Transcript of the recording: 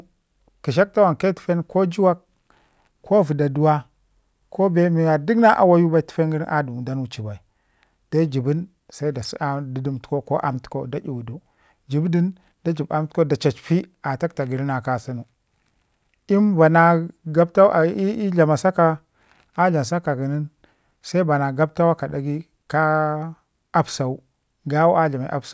kəshak tawanke tufen ko juwak ko vədaduwa ko bee mi wara duk na awayu bai a dəmu da nu ci bai deu jəbin se da si aam təkau ko dədəm təkau da iyuwu du jəb dun da jəb aam təkau da chajpi a taak taa gəri na kasau in ba na gabta wuka ii dlama saka a dlama saka kə nin, se bana gapta wuka ka apsawu gawo a dlame apsawu